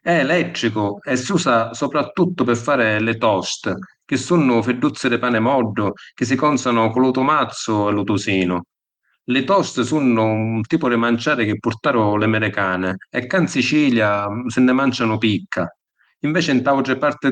E’ elettricu e si usa supratuttu pi fari li “toast” chi sunnu fidduzzi di pani moddu chi si conzanu cu lu tumazzu e lu tusinu. Li “toast” sunnu un tipu di manciàri chi purtaru li ‘miricani e cca ‘n Sicilia si nni manciànu picca, inveci nta autri parti